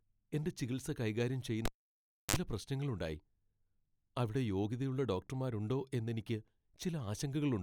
എന്റെ ചികിത്സ കൈകാര്യം ചെയ്യുന്നതിൽ ചില പ്രശ്നങ്ങളുണ്ടായി. അവിടെ യോഗ്യതയുള്ള ഡോക്ടർമാരുണ്ടോ എന്നെനിക്ക് ചില ആശങ്കകളുണ്ട്.